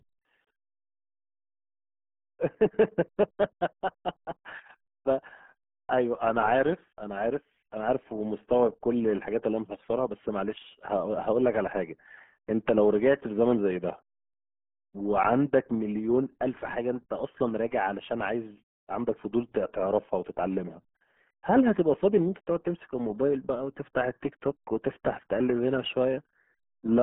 حاجه لا ايوه انا عارف انا عارف انا عارف ومستوعب كل الحاجات اللي انا هخسرها بس معلش هقول لك على حاجه انت لو رجعت في زمن زي ده وعندك مليون الف حاجة انت اصلا راجع علشان عايز عندك فضول تع- تعرفها وتتعلمها هل هتبقى فاضي ان انت تقعد تمسك الموبايل بقى وتفتح التيك توك وتفتح تقلب هنا شوية لا